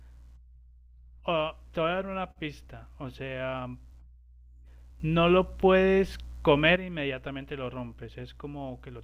Oh, te voy a dar una pista, o sea, no lo puedes comer e inmediatamente lo rompes, es como que lo